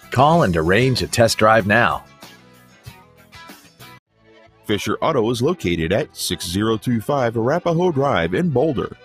Call and arrange a test drive now. Fisher Auto is located at 6025 Arapahoe Drive in Boulder.